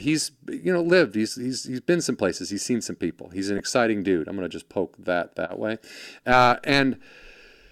he's, you know, lived. He's, he's, he's been some places. He's seen some people. He's an exciting dude. I'm going to just poke that that way. Uh, and